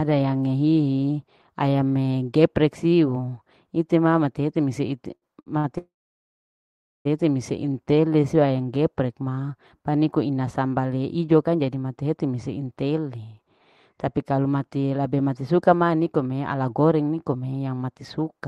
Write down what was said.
yange hihi ayame geprek siu ite ma mati ite ise mintele siu ayam geprek ma paniko ina sambale ijo kang jadi mati heti mise intele tapi kalu mati labe mati suka ma nikome ala goreng nikome yang mati suka